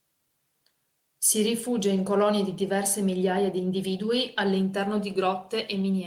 Si rifugia in colonie di diverse migliaia di individui all'interno di grotte e